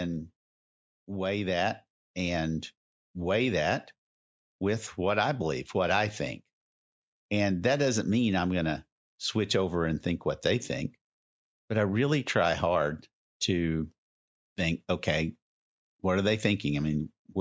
then weigh that and weigh that with what I believe, what I think. And that doesn't mean I'm going to switch over and think what they think, but I really try hard to think, okay, what are they thinking? I mean, where